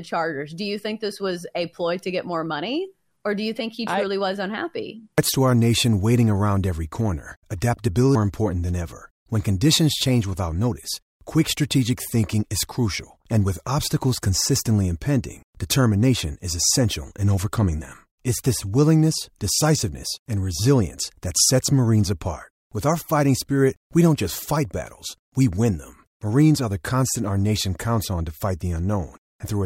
Chargers. Do you think this was a ploy to get more money? Or do you think he truly I, was unhappy? threats to our nation waiting around every corner, adaptability important than ever. When conditions change without notice, quick strategic thinking is crucial. And with obstacles consistently impending, determination is essential in overcoming them. It's this willingness, decisiveness, and resilience that sets Marines apart. With our fighting spirit, we don't just fight battles, we win them. Marines are the constant our nation counts on to fight the unknown. And through